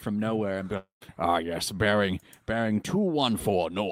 from nowhere and be "Ah, oh, yes, bearing bearing two one four